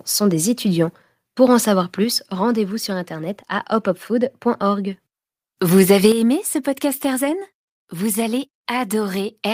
sont des étudiants. Pour en savoir plus, rendez-vous sur internet à hophopfood.org. Vous avez aimé ce podcast Erzen Vous allez adorer